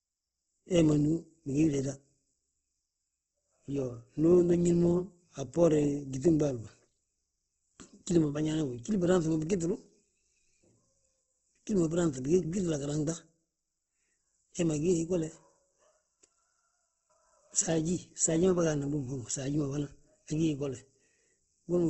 hee ma du bigii déta. Iyoo, ndu unto ñín mo a bboorin gyíŧin ɓaali ma, gjíli ma bânyaana bommu, gjíli biraanŧi ma bigitilu, gjíli ma biraanŧi ma gitilu a giraanta. Hee ma gí hii gole, saají, saají ma bâgaadna bommu, gsaají ma fana, agí hii gole, boli mo